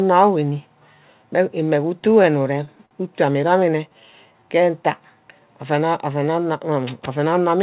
onor wuni mme ke utu emi urome utu ame iromine ke'ntack oven